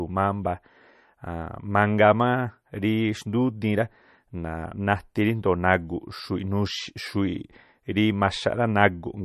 mámbaa, a̱a̱nꞌ mangaa máá rí xndúdiin rá na̱a̱ꞌ- natí- ríjndoo̱ naꞌguꞌ xuwiꞌ nuxi̱ꞌ, xuwiꞌ rí maxaꞌ rá, nagu̱ꞌ